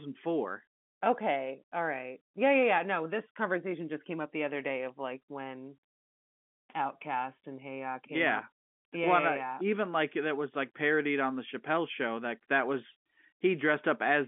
2004. Okay. All right. Yeah, yeah, yeah. No, this conversation just came up the other day of like when OutKast and Hey yeah. Out. Yeah, well, yeah, yeah. Even like that was like parodied on the Chappelle show. That that was he dressed up as